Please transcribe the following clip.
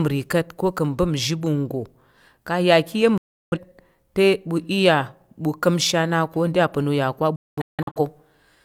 ri ka̱t ko ka̱ ubəp uzhi ɓu nggo ka̱ ya ka̱ yəm te ɓu iya ɓu ka̱m shi ana ko ko ida ya po na ya ko ɓu na na ko